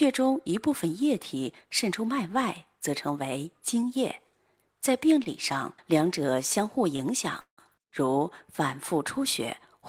中一部分液体渗出脉外。则称为精液，在病理上两者相互影响。如反复出血